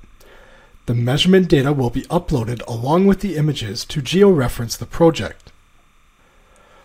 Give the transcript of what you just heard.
The measurement data will be uploaded along with the images to georeference the project.